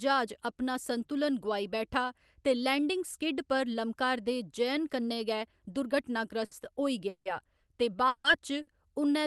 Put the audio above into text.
ज्हाज अपना संतुलन गोआई बैठा ते लैंडिंग स्किड पर लमका'रदे जयन कन्नै गै दुर्घटनाग्रस्त होई गेआ, ते बाद इच उ'न्नै